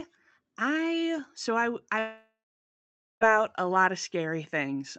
I so I I about a lot of scary things